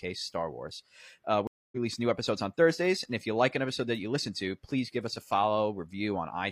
case, Star Wars. Uh, we release new episodes on Thursdays, and if you like an episode that you listen to, please give us a follow, review on